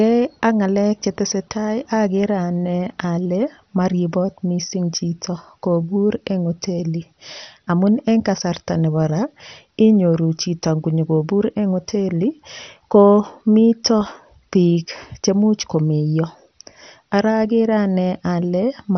ak ng'alek chetesei tai akere ane ale maripot mising chito kopur eng hoteli amun eng kasarta nebo raa inyoru chito ngoyikopur eng hoteli komito piik chemuch komeiyo ara agere ane ale